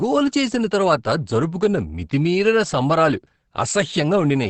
Goal చేసిన తర్వాత జరుపుకున్న మితిమీరిన సంబరాలు అసహ్యంగా ఉండినాయి.